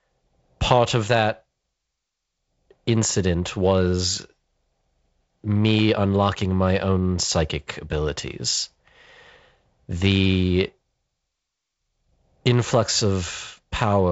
Part of that incident was me unlocking my own psychic abilities. The influx of power